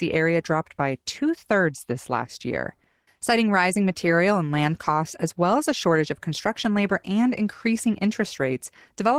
area dropped by two thirds this last year, citing rising material and land costs, as well as a shortage of construction labor and increasing interest rates. Developers